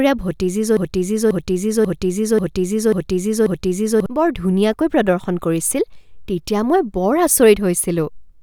ভতিজীজনীয়ে বৰ ধুনীয়াকৈ প্ৰদৰ্শন কৰিছিল তেতিয়া মই বৰ আচৰিত হৈছিলোঁ।